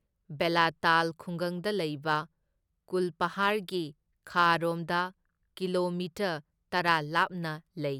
ꯕꯦꯂꯥꯇꯥꯜ ꯈꯨꯡꯒꯪꯗ ꯂꯩꯕ ꯀꯨꯜꯄꯍꯥꯔꯒꯤ ꯈꯥꯔꯣꯝꯗ ꯀꯤꯂꯣꯃꯤꯇꯔ ꯇꯔꯥ ꯂꯥꯞꯅ ꯂꯩ꯫